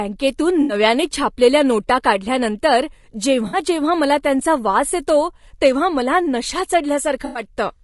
बँकेतून नव्याने छापलेल्या नोटा काढल्यानंतर जेव्हा जेव्हा मला त्यांचा वास येतो तेव्हा मला नशा चढल्यासारखं वाटतं.